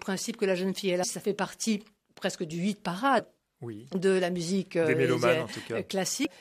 principe que la jeune fille est la si ça fait partie presque du huit parade. Oui. de la musique euh, euh, classique,